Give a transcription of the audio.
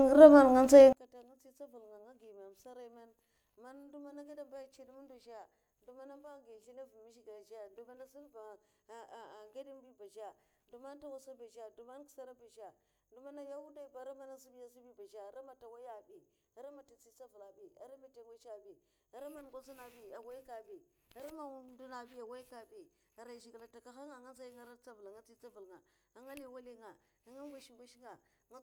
ara man nga ndzay kata anga tsi tsavul anga gi mèmèm sa aran man ndo mana zlaha a chan ma ndo zhe man ba an gau zlina avuna azuna zhe, ndo mana asunva agdmu bi b azhe ndo man ntawasa'a ba zhe ndo man nkisara ba azhe ndo mana an yau wudai ara mana azbay azbay bi ba zhe, da aran man nta nwoya bi aran man nta ntsi ntsaval bi ba azhe aran man nta ngecha bi, aran mana anga ngchenabi, ara man ndo nab awaika bi aray zhigilè atakaha. nga nzay nga ara nstavala anga nsti ntsavala nga, anga li wali nga, anga ngosh ngosh nga, nga